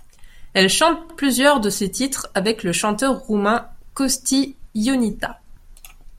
Elle chante plusieurs de ses titres avec le chanteur roumain Costi Ionita.